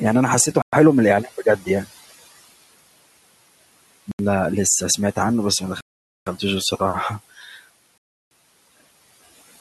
يعني انا حسيته حلو من الاعلان بجد يعني لا لسه سمعت عنه بس ما دخلتوش بصراحه